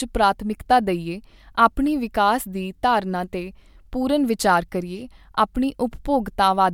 ਪ੍ਰਾਥਮਿਕਤਾ ਦੇਈਏ, ਆਪਣੀ ਵਿਕਾਸ ਦੀ ਧਾਰਨਾ ਤੇ ਪੂਰਨ ਵਿਚਾਰ ਕਰੀਏ, ਆਪਣੀ ਉਪਭੋਗਤਾਵਾਦੀ